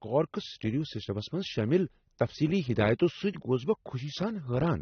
کار کس stereo systems منز شٲمل تفصیلی ہدایتو سیتۍگوس بہٕ خوشی سان حیران۔